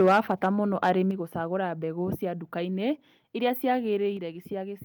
wa bata mũno arĩmi gũcagũra mbegũ cia nduka-inĩ irĩa ciagĩrĩire cia